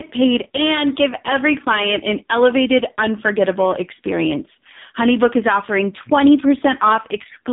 paid, and give every client an elevated, unforgettable experience. HoneyBook is offering 20% off